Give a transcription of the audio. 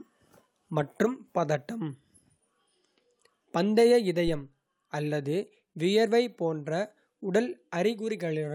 மற்றும் பதட்டம் பந்தய இதயம் அல்லது வியர்வை போன்ற உடல் அறிகுறிகளுடன்